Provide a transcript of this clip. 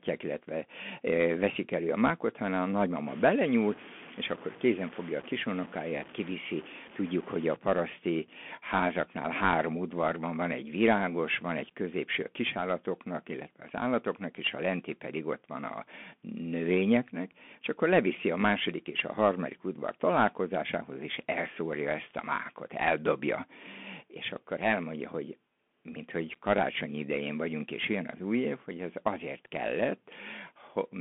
illetve veszik elő a mákot, hanem a nagymama belenyúl, és akkor kézen fogja a kisunokáját, kiviszi, tudjuk, hogy a paraszti házaknál három udvarban van egy virágos, van egy középső a kisállatoknak, illetve az állatoknak, és a lenti pedig ott van a növényeknek, és akkor leviszi a második és a harmadik udvar találkozásához, és elszórja ezt a mákot, eldobja. És akkor elmondja, hogy mint hogy karácsony idején vagyunk, és jön az új év, hogy ez azért kellett,